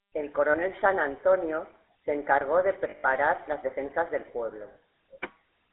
El Coronel San Antonio se encargó de preparar las defensas del pueblo.